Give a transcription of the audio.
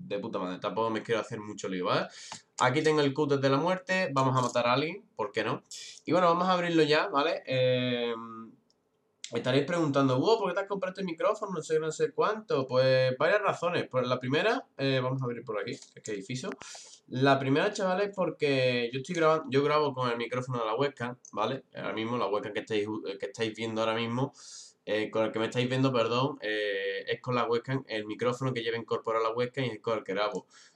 de puta madre. Tampoco me quiero hacer mucho lío, ¿vale? Aquí tengo el Cutter de la muerte. Vamos a matar a alguien, ¿por qué no? Y bueno, vamos a abrirlo ya, ¿vale? Eh, estaréis preguntando, wow, ¿por qué te has comprado este micrófono? No sé, no sé cuánto. Pues varias razones. por pues la primera, eh, vamos a abrir por aquí, que es edificio. La primera, chavales, porque yo estoy grabando, yo grabo con el micrófono de la webcam, ¿vale? Ahora mismo, la webcam que estáis, que estáis viendo ahora mismo eh, con el que me estáis viendo, perdón, eh, es con la webcam, el micrófono que lleva incorporado la webcam y es con el que grabo.